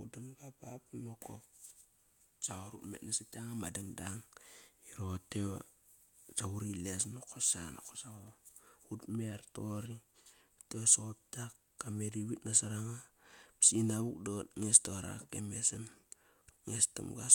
damga bap banokop sa qoir utmet nast uri les nakosa utmer toqori. Rote sop kiak ma kamerivit nasoranga sinavuk da qatras taqarak e mesan. Qak nges tamga